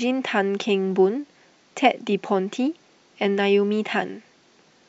Tan Kheng Boon Ted De Ponti and Naomi Tan